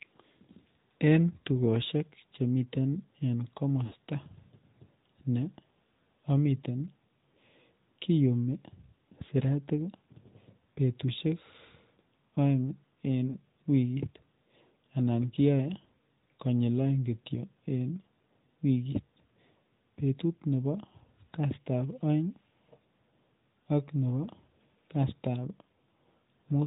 En tukoshek chemiten en komosta ne amiten kiyumi sitatika betushek oeng' en wikit anan kiyoei konyil oeng' kityo en wikit betut nebo kasitab oeng' ak nebo kasitab muut